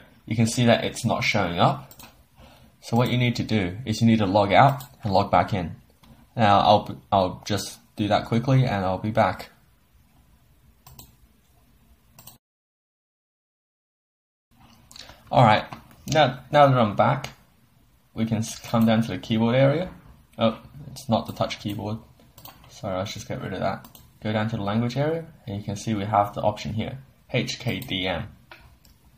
you can see that it's not showing up. So what you need to do is you need to log out and log back in. Now I'll, I'll just do that quickly and I'll be back. Alright, now, now that I'm back, we can come down to the keyboard area. Oh, it's not the touch keyboard. Sorry, let's just get rid of that. Go down to the language area, and you can see we have the option here, HKDM.